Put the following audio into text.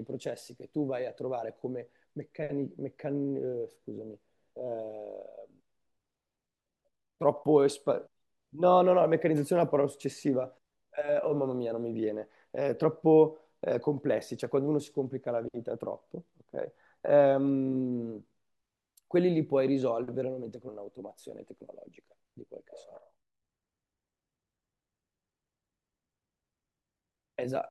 processi che tu vai a trovare come meccani, meccan- eh, scusami, eh, troppo... espa- No, no, no, meccanizzazione è la parola successiva. Eh, oh mamma mia, non mi viene. Eh, troppo eh, complessi, cioè quando uno si complica la vita troppo, ok? Ehm, quelli li puoi risolvere veramente con un'automazione tecnologica di qualche sorta. Esatto,